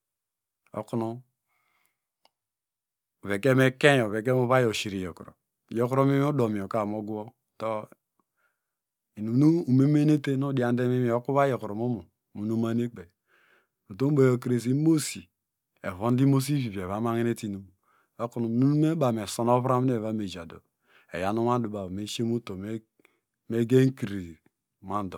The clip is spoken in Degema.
okunu vekem ekenyo vekem uvaiyo shire yokurom yokurom inwi udom yo ka moguwo dọ inum nu imemehinete nu udiante mu imwi okuva yokurom omo mu nomane kpey utom boye krese imomosi evon nu imomosivivi evamagineteinm okunu nunu baw me sọn ovram nu uba evomeja dọ eyan inwaduba me sise muto mfen kiri mando